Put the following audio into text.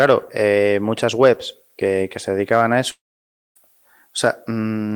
claro, eh, muchas webs que, que se dedicaban a eso o sea, mm,